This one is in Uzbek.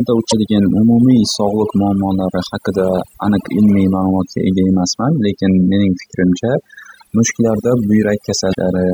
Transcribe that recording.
uchraydigan umumiy sog'liq muammolari haqida aniq ilmiy ma'lumotga ega emasman, lekin mening fikrimcha mushuklarda buyrak kasalliklari,